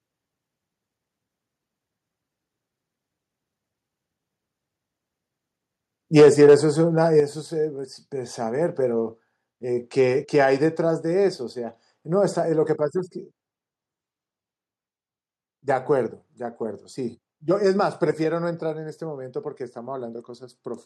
Y decir eso es una, eso es, eh, pues, pues, saber, pero eh, ¿qué, qué hay detrás de eso? O sea, no, está, lo que pasa es que De acuerdo, de acuerdo, sí. Yo, es más, prefiero no entrar en este momento porque estamos hablando de cosas